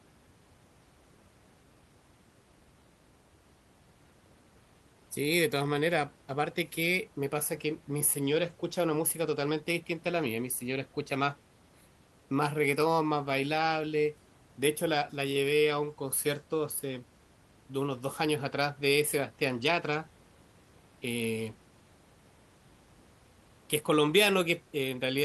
Sí, de todas maneras, aparte que me pasa que mi señora escucha una música totalmente distinta a la mía. Mi señora escucha más, más reggaetón, más bailable. De hecho, la, la llevé a un concierto hace de unos dos años atrás de Sebastián Yatra, eh, que es colombiano, que eh, en